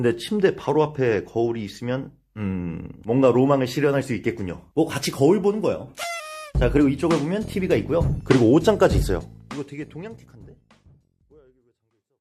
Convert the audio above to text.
근데 침대 바로 앞에 거울이 있으면 음, 뭔가 로망을 실현할 수 있겠군요 뭐 같이 거울 보는 거예요 자 그리고 이쪽에 보면 TV가 있고요 그리고 옷장까지 있어요 이거 되게 동양틱한데? 뭐야 여기 왜 잠겨있어?